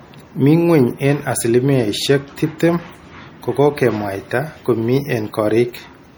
Mi ngweny en asilimiaishek tiptem kogokemwaita komi en korik